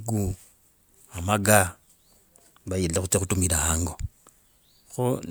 tsiku amagaa vahila kudzia kutumilaha hango kho